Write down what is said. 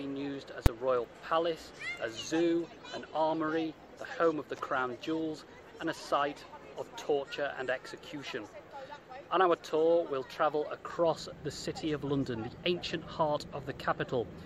been used as a royal palace, a zoo, an armoury, the home of the crown jewels, and a site of torture and execution. On our tour, we'll travel across the City of London, the ancient heart of the capital.